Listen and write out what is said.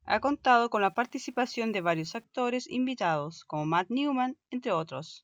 Ha contado con la participación de varios actores invitados, como Matt Newman, entre otros...